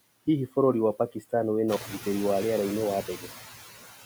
Hihi bũrũri wa Pakistan wĩ na ũgitĩri wa rĩera-inĩ wa ndege?